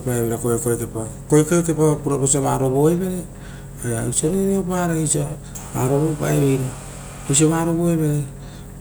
purapaeveira koekoe kepaa. Koekoe kepa vosa va rovoevere oaia oisio reoreopara osia va rovoevere. Oisio uarovoevire